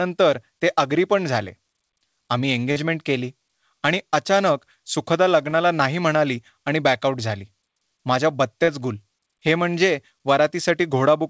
त्यानंतर ते अग्री पण झाले आम्ही एंगेजमेंट केली आणि अचानक सुखदा लग्नाला नाही म्हणाली आणि बॅकआउट झाली माझ्या बत्त्याच गुल हे म्हणजे वरातीसाठी घोडा बुक